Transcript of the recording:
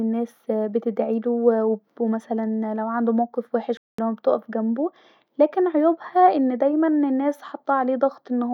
بتدعيله ومثلا لو عنده موقف وحش كلها بتقف جمبه لاكن عيوبها أن دايما الناس حاطه عليه ضغط أن هو